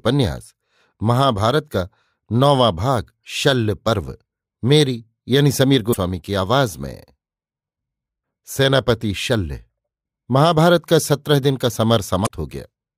उपन्यास महाभारत का नौवा भाग शल्य पर्व मेरी यानी समीर गोस्वामी की आवाज में सेनापति शल्य महाभारत का सत्रह दिन का समर समाप्त हो गया